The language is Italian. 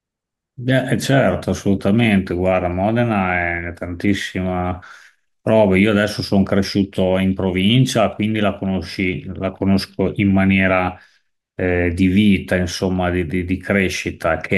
Beh, eh, certo, assolutamente. Guarda, Modena è tantissima roba. Io adesso sono cresciuto in provincia, quindi la conosci- la conosco in maniera eh, di vita, insomma, di, di- di crescita,